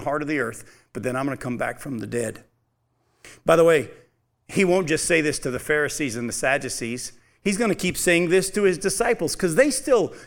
heart of the earth, but then I'm going to come back from the dead. By the way, he won't just say this to the Pharisees and the Sadducees. He's going to keep saying this to his disciples because they still